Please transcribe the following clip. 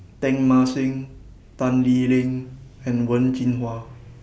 Teng Mah Seng Tan Lee Leng and Wen Jinhua